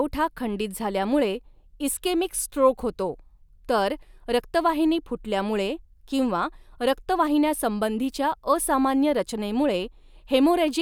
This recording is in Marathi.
खंडित झाल्यामुळे इस्केमिक स्ट्रोक होतो, तर रक्तवाहिनी फुटल्यामुळे किंवा रक्तवहिन्यासंबंधीच्या असामान्य रचनेमुळे हेमोरेजिक